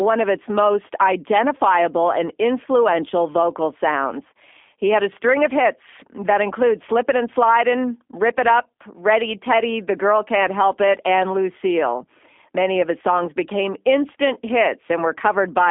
one of its most identifiable and influential vocal sounds. He had a string of hits that include Slippin' and Slidin', Rip It Up, Ready Teddy, The Girl Can't Help It, and Lucille. Many of his songs became instant hits and were covered by